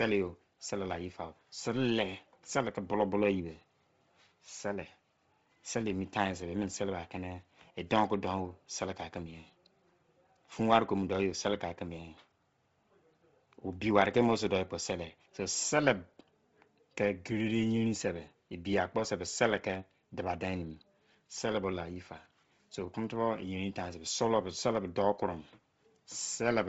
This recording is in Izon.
sili layi fa o sili sili ki bulou bulou yi be sili sili emi tains beemini edon ki don o sili kaki mien yi efunwari ki mi dou yi yo sili kaki mien yi efunwari kii mu dou yi mu dou yi yo sili ka ki mien yi ebiwari kiemo suo dey yi kpo sili sili so sili ki perede yerin se be ebiakpo se siliki duba dein mini sili be layi fa so kimi tubuo yerin yi tainse sili be sili be dou kuromo sili be